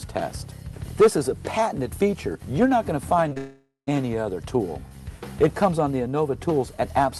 test. This is a patented feature. You're not going to find this any other tool. It comes on the Innova tools at